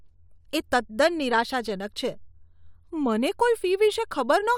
એ તદ્દન નિરાશાજનક છે. મને કોઈ ફી વિશે ખબર